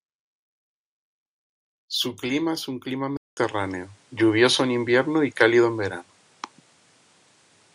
Su clima es un clima mediterráneo, lluvioso en invierno y cálido en verano.